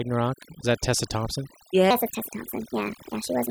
Ragnarok. Is that Tessa Thompson? Yes, it's Tessa Thompson. Yeah, yeah, she was in